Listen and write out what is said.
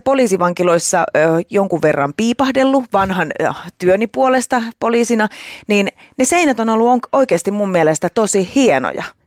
poliisivankiloissa äh, jonkun verran piipahdettu, vaihdellut vanhan työni puolesta poliisina, niin ne seinät on ollut oikeasti mun mielestä tosi hienoja.